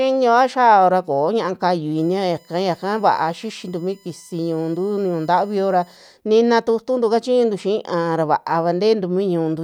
kachiñuao xiaora ko'o ñia'a kayu iniya yak- yaka va'a xixintu mi kisi ñu'untu ñu'u ntavi yoo ra nina tutu tu kachiñuntu xiaa ra vaava ntentu mi ñu'untu